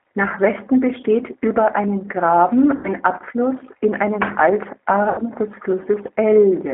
Nach Westen besteht über einen Graben ein Abfluss in einen Altarm des Flusses Elde.